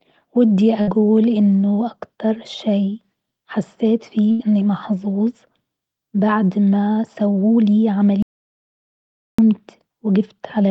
ودي أقول إنه أكثر شيء حسيت فيه إني محظوظ بعد ما سووا لي عملية وقمت وقفت على